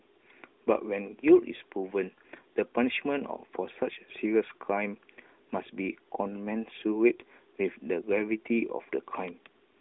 but when guilt is proven the punishment of for such serious crimes must be commensurate with the gravity of the crime